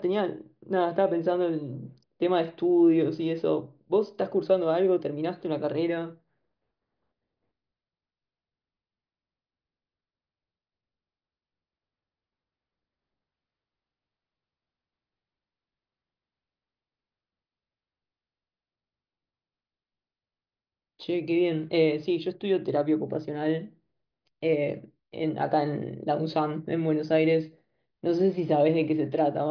tenía, nada, estaba pensando en tema de estudios y eso. ¿Vos estás cursando algo? ¿Terminaste una carrera? Che, qué bien. Eh, sí, yo estudio terapia ocupacional eh, en, acá en la UNSAM, en Buenos Aires. No sé si sabés de qué se trata,